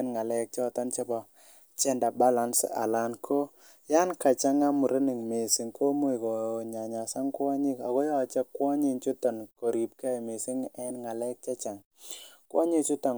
ng'alechoton chebo gender balance alan ko yan kachang'a murenik missing komuch konyanyasan kwonyiik ako yoche kwonyichuton koribgee missing en ng'alek chechang',kwonyichuton